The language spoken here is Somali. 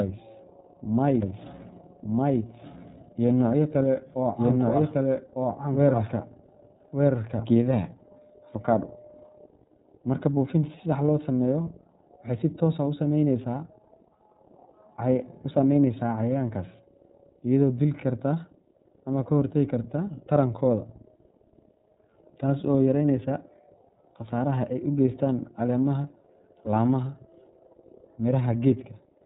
mites, iyo noocyo kale oo caan ku ah weerarka geedaha avocado. Marka buufinta si sax ah loo sameeyo, waxay si toos ah u saameyneysaa cayayaankaas iyadoo dili karta ama ka hortegi karta tarantooda, taas oo yaraynaysa khasaaraha ay u geystaan caleemaha, laamaha, iyo miraha geedka.